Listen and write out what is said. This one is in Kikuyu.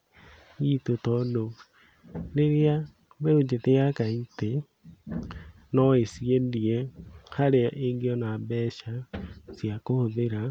gitũ, tondũ rĩrĩa mbeũ njĩthĩ yaka itĩ, no ĩciendie harĩa ĩngĩona mbeca cia kũhũthĩra